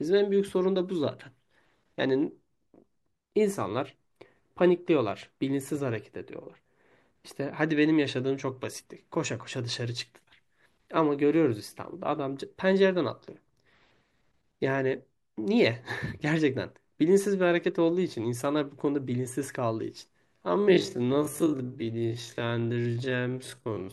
Bizim en büyük sorun da bu zaten. Yani insanlar Panikliyorlar. Bilinçsiz hareket ediyorlar. İşte hadi benim yaşadığım çok basitti. Koşa koşa dışarı çıktılar. Ama görüyoruz İstanbul'da adam c- pencereden atlıyor. Yani niye? Gerçekten. Bilinçsiz bir hareket olduğu için insanlar bu konuda bilinçsiz kaldığı için. Ama işte nasıl bilinçlendireceğimiz